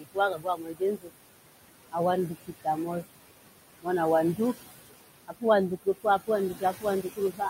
kubvuko wagagə gowi yan moo dəz a wadik mo̱o̱ na wandu apu wandu kuro